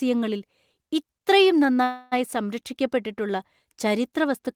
മ്യൂസിയങ്ങളിൽ ഇത്രയും നന്നായി സംരക്ഷിക്കപ്പെട്ടിട്ടുള്ള ചരിത്രവസ്തുക്കൾ